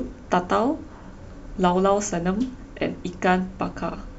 Tatal Llao Llao Sanum and Ikan Bakar